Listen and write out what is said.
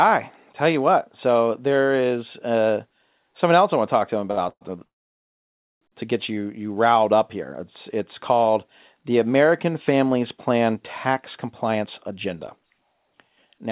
guy, tell you what. So there is uh, someone else I want to talk to him about to, to get you you riled up here. It's it's called the American Families Plan Tax Compliance Agenda.